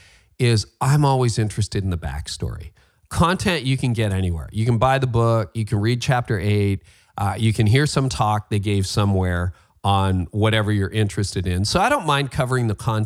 is I'm always interested in the backstory. Content you can get anywhere. You can buy the book, you can read chapter eight, uh, you can hear some talk they gave somewhere on whatever you're interested in. So I don't mind covering the content,